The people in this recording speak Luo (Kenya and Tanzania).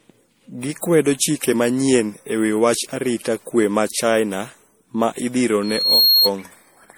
Gikwedo chike manyien e wi wach arita kwe ma China ma idhirone Hong Kong